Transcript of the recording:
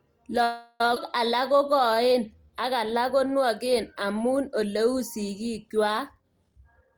Lakok alak kokoen aka alak konwok amu oleu sikik kwaak.